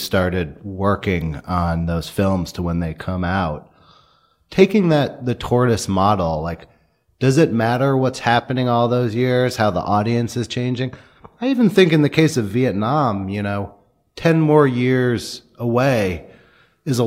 started working on those films to when they come out. Taking that the tortoise model, like does it matter what's happening all those years, how the audience is changing? I even think in the case of Vietnam, you know, 10 more years away is a